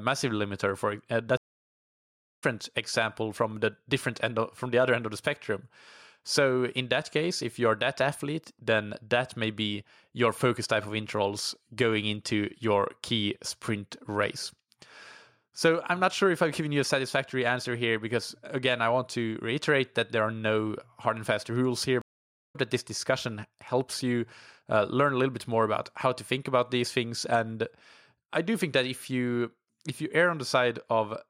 massive limiter for uh, that's different example from the different end of, from the other end of the spectrum. So in that case, if you're that athlete, then that may be your focus type of intervals going into your key sprint race. So I'm not sure if I've given you a satisfactory answer here because again, I want to reiterate that there are no hard and fast rules here, that this discussion helps you uh, learn a little bit more about how to think about these things and I do think that if you if you err on the side of